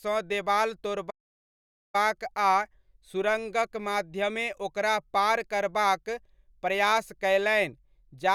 देबाल तोड़बाक आ सुरङ्गक माध्यमे ओकरा पार करबाक प्रयास कयलनि